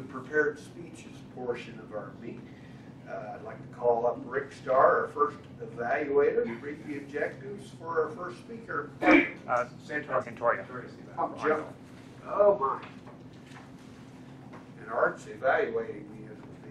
prepared speeches portion of our meeting. Uh, I'd like to call up Rick Starr, our first evaluator, to read the objectives for our first speaker. Uh, move Santoria? I'm jumping. Oh, my. And Art's evaluating me as speak.